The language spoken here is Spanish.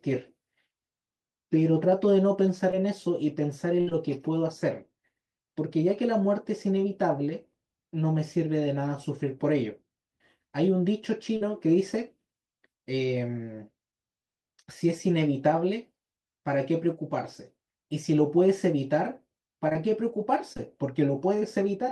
existir, pero trato de no pensar en eso y pensar en lo que puedo hacer. porque ya que la muerte es inevitable, no me sirve de nada sufrir por ello. Hay un dicho chino que dice, em, si es inevitable, ¿para qué preocuparse? Y si lo puedes evitar, ¿para qué preocuparse? Porque lo puedes evitar.